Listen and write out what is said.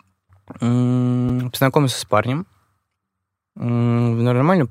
познакомился с парнем, нормальный